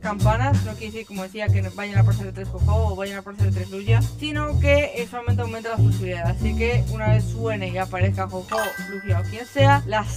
campanas, no quiere decir, como decía, que vayan a aparecer tres Jojo o vayan a aparecer tres Luya, sino que solamente aumenta las posibilidades. Así que una vez suene y aparezca Jojo, Lugia o quien sea, las